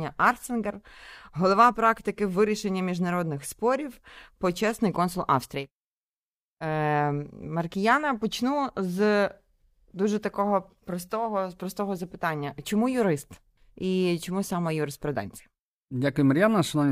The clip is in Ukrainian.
Арсенгер, голова практики вирішення міжнародних спорів, почесний консул Австрії. Е, Маркіяна почну з дуже такого простого, простого запитання: чому юрист і чому саме юриспруденція? Дякую, Мар'яна. Шановні